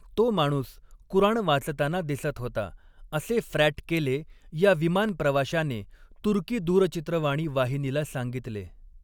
तो माणूस कुराण वाचताना दिसत होता असे फ्रॅट केले या विमान प्रवाशाने तुर्की दूरचित्रवाणी वाहिनीला सांगितले.